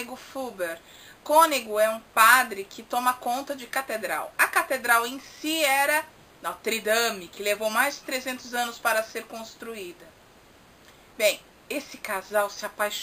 Fuber. Cônego é um padre que toma conta de catedral. A catedral em si era Notre Dame, que levou mais de 300 anos para ser construída. Bem, esse casal se